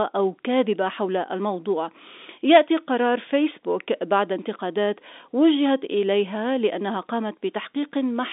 أو كاذبة حول الموضوع يأتي قرار فيسبوك بعد انتقادات وجهت إليها لأنها قامت بتحقيق